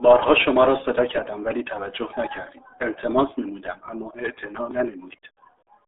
بارها شما را صدا کردم ولی توجه نكرديد التماس نمودم اما اعتنا ننموديد